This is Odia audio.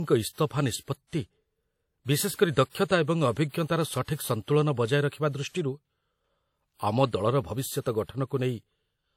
ଇସ୍ତଫା ନିଷ୍ପତ୍ତି, ବିଶେଷ କରି ଦକ୍ଷତା ଏବଂ ଅଭିଜ୍ଞତାର ସଠିକ୍ ସନ୍ତୁଳନ ବଜାୟ ରଖିବା ଦୃଷ୍ଟିରୁ, ଆମ ଦଳର ଭବିଷ୍ୟତ ଗଠନକୁ ନେଇ